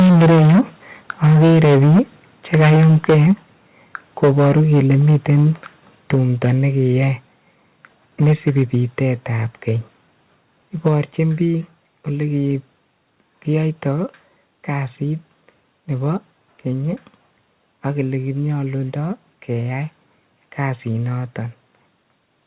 En ireyuu okeree biik chekayumng'e koboru kelee miten tumndo nekeyoe nesibi bitetab keny, iborchin biik olekikiyoito kasiit nebo keny ak elenyolundo keyai kasinoton,